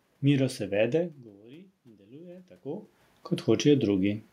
Miro se vede, govori in deluje tako, kot hočejo drugi.